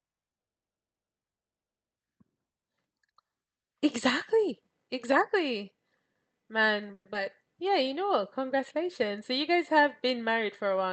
Exactly. Exactly, man. But yeah, you know what? Congratulations. So you guys have been married for a while